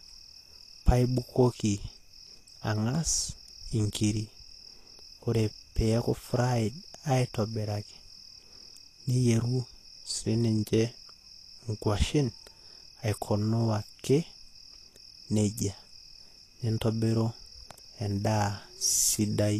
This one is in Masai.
paa ibukoki angas inkiri ore peaku fry aitobiraki niyeru sininche inkwashen aikunung ake nejia nintobiru endaa sida